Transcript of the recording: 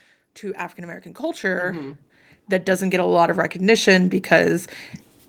to African American culture mm-hmm. that doesn't get a lot of recognition because